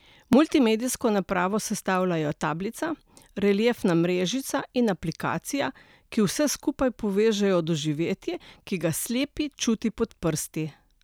Multimedijsko napravo sestavljajo tablica, reliefna mrežica in aplikacija, ki vse skupaj poveže v doživetje, ki ga slepi čuti pod prsti.